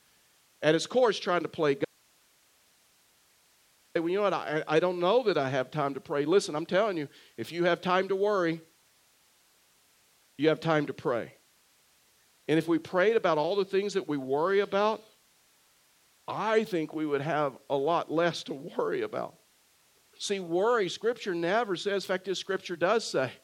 At its core, it's trying to play Well, you know what? I, I don't know that I have time to pray. Listen, I'm telling you, if you have time to worry, you have time to pray. And if we prayed about all the things that we worry about, I think we would have a lot less to worry about. See, worry, Scripture never says, in fact, this Scripture does say,